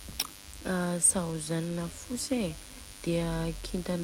a saozanina fotsy e, de kintana